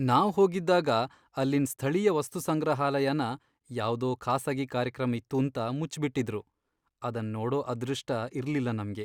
ನಾವ್ ಹೋಗಿದ್ದಾಗ ಅಲ್ಲಿನ್ ಸ್ಥಳೀಯ ವಸ್ತುಸಂಗ್ರಹಾಲಯನ ಯಾವ್ದೋ ಖಾಸಗಿ ಕಾರ್ಯಕ್ರಮ ಇತ್ತೂಂತ ಮುಚ್ಬಿಟಿದ್ರು, ಅದನ್ ನೋಡೋ ಅದೃಷ್ಟ ಇರ್ಲಿಲ್ಲ ನಮ್ಗೆ.